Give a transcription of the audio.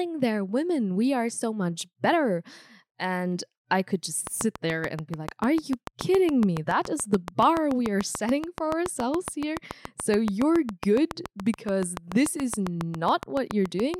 their women. We are so much better. And I could just sit there and be like, Are you kidding me? That is the bar we are setting for ourselves here. So you're good because this is not what you're doing.